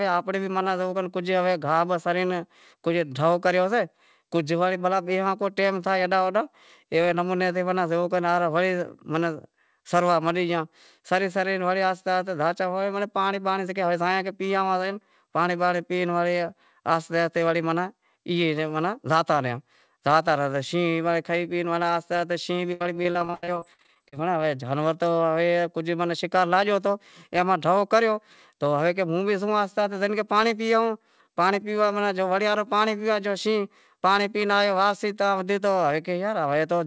کہ آپیں پنڑ زیوو کر گاہ باہ سرے کجھ ڈھو کریو سئے، کجھ بھلیں بیہواں کو ٹیم تھے ہیڈاں ہوڈاںایوے نمونے تی وڑے زیوا سروا مٹے گیا سری سری وڑے آہستے آہستے دھاچا، پان زائے پییئے پانڑی بانڑی ہوےزائے پیے آواں۔ پانڑی بانڑی پیئے وڑے ہوے آہستے آہستے ماناں پیئے زاتا رہیا۔ شینہں بھی کھائے پیئے آہستے آہستے وڑے بیلاں ماہ آیو جانور تو ماناں کجھ شکار لاگیو ہتو تے ماں ڈھو کریو ہوے ہوں بھی زوئاں آہستے آہستے پانڑی پیئے آئوں، وڑی پانڑی پی ناں آیو کہ یار ہے تو